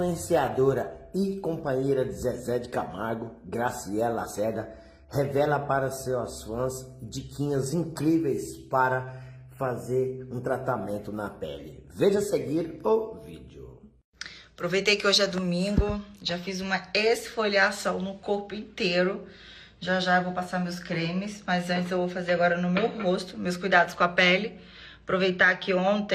influenciadora e companheira de Zezé de Camargo, Graciela Lacerda, revela para seus fãs diquinhas incríveis para fazer um tratamento na pele. Veja a seguir o vídeo. Aproveitei que hoje é domingo, já fiz uma esfoliação no corpo inteiro já já eu vou passar meus cremes, mas antes eu vou fazer agora no meu rosto, meus cuidados com a pele. Aproveitar que ontem